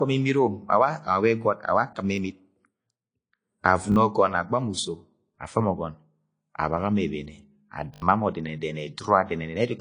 akɨm Imit avɨno ọgọn, agba mọ uso, afe mọ ọgọn abaga mọ ebene, adɨma mọ dẹnẹnẹ-dẹnẹnẹ ẹdura dẹnẹnẹ-dẹnẹnẹ nẹ ẹduda